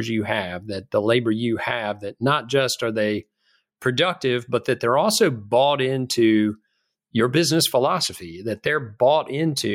you have, that the labor you have, that not just are they productive, but that they're also bought into your business philosophy, that they're bought into